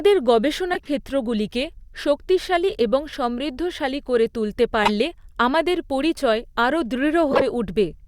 আমাদের গবেষণা ক্ষেত্রগুলিকে শক্তিশালী এবং সমৃদ্ধশালী করে তুলতে পারলে আমাদের পরিচয় আরও দৃঢ় হয়ে উঠবে।